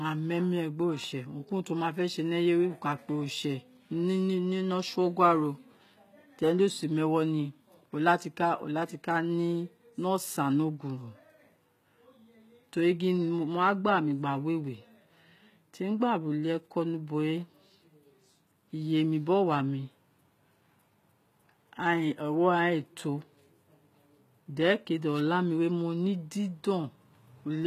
ma mee emi re gbe oritse, wo ma fe̱ se̱ nieye we wo ka kpe oritse ni no sogha, then di éé si mu ewo ni wo la ti ka ne osan ni ogun ro to ri gin mo wa gba ra mi gba wewe̱ te mi gba re uli eko ni ubo we iye mi biri owa mi ewo ghan èè to de re ke̱ē dẹ ọlààmi w̱ē mo ne didon ni